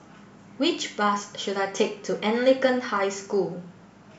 which bus should I take to Anglican High School